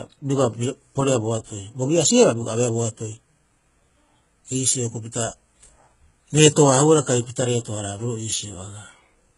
bioga poreea boatoi, bogi'asieba biru abeea boatoi. Iisio hioko'i pita reeto- haahuara kai pita reeto- haraaboroo iisio agaa.